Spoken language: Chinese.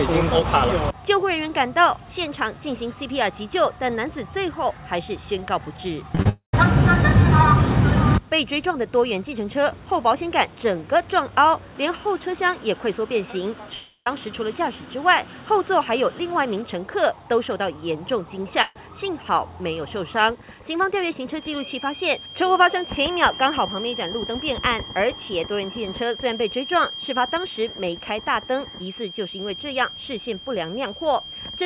已经都趴了。救护人员赶到现场进行 CPR 急救，但男子最后还是宣告不治。被追撞的多元计程车后保险杆整个撞凹，连后车厢也溃缩变形。车当时除了驾驶之外，后座还有另外一名乘客，都受到严重惊吓，幸好没有受伤。警方调阅行车记录器发现，车祸发生前一秒刚好旁边一盏路灯变暗，而且多元计程车虽然被追撞，事发当时没开大灯，疑似就是因为这样视线不良酿祸。针对多